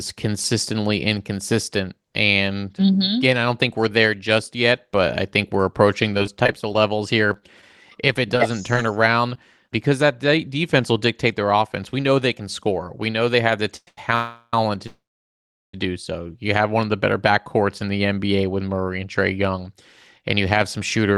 consistently inconsistent. And mm-hmm. again, I don't think we're there just yet, but I think we're approaching those types of levels here. If it doesn't yes. turn around, because that de- defense will dictate their offense. We know they can score. We know they have the talent to do so. You have one of the better backcourts in the NBA with Murray and Trae Young, and you have some shooters